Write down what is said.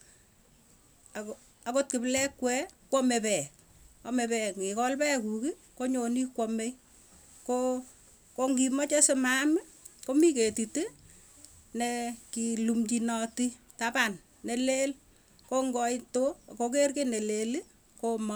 akot kiplekwet kwame pegg, amee pegg ngikol pegg kuuki konyonii kwamei koo kongimache simaamii komii ketitii nekilumchinotii tapan nelel koo ngoitu kokerr kii nee leel, komaame